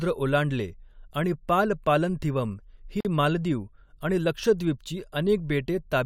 ओलांडले आणि पाल पालंथिवम ही मालदीव आणि लक्षद्वीपची अनेक बेटे